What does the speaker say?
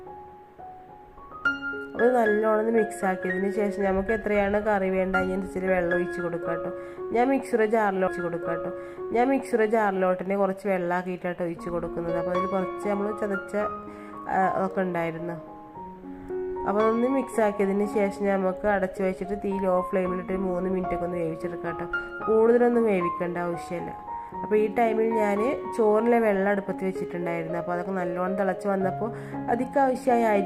അപ്പോൾ നല്ലോണം മിക്സ് ആക്കിയതിന് ശേഷം നമുക്ക് എത്രയാണ് കറി വേണ്ട അതിനനുസരിച്ച് വെള്ളം ഒഴിച്ച് കൊടുക്കാം കേട്ടോ ഞാൻ മിക്സിയുടെ ജാറിലോട്ടിനെ കുറച്ച് വെള്ളമാക്കിയിട്ടാണ് ഒഴിച്ച് കൊടുക്കുന്നത് അപ്പോൾ അതിൽ കുറച്ച് നമ്മൾ ചതച്ച ഒക്കെ ഉണ്ടായിരുന്നു അപ്പോൾ ഒന്ന് മിക്സ് ആക്കിയതിന് ശേഷം നമുക്ക് അടച്ചു വെച്ചിട്ട് തീ ലോ ഫ്ലെയിമിലിട്ട് മൂന്ന് മിനിറ്റ് ഒക്കെ ഒന്ന് വേവിച്ചെടുക്കാം കേട്ടോ കൂടുതലൊന്നും വേവിക്കേണ്ട ആവശ്യമില്ല അപ്പോൾ ഈ ടൈമിൽ ഞാൻ ചോറിലെ വെള്ളം അടുപ്പത്ത് വെച്ചിട്ടുണ്ടായിരുന്നു അപ്പോൾ അതൊക്കെ നല്ലോണം തിളച്ച് വന്നപ്പോൾ അതിക്ക്